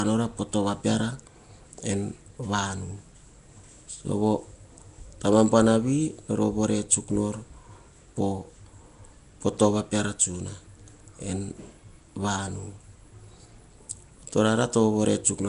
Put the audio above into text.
voanora po tova en vanu sovo tana buanavi nor vo vore tsuk nor. potana peara en vanu torara tovovore tsu nor